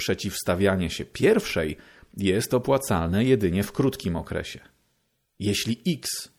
przeciwstawianie się pierwszej jest opłacalne jedynie w krótkim okresie. Jeśli X